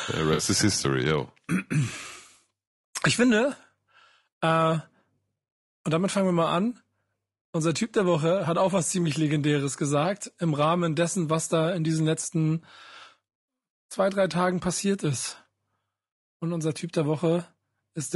The rest is history, yo. Ich finde, äh, und damit fangen wir mal an, unser Typ der Woche hat auch was ziemlich Legendäres gesagt, im Rahmen dessen, was da in diesen letzten zwei, drei Tagen passiert ist. Und unser Typ der Woche ist